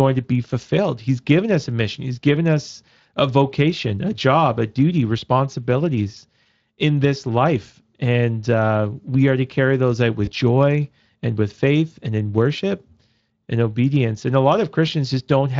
going to be fulfilled. He's given us a mission, He's given us a vocation, a job, a duty, responsibilities in this life. And uh, we are to carry those out with joy and with faith and in worship and obedience. And a lot of Christians just don't